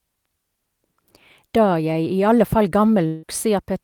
Da er jeg i alle fall gammel nok, sier